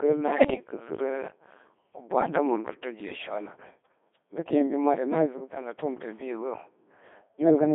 na'a eighbei kbwada mwamdirta jiyeshona. Nyina bke b'eingbei mwari na zktantuwam ta biyawo nyulgn